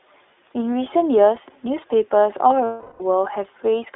in recent years newspapers all world have raised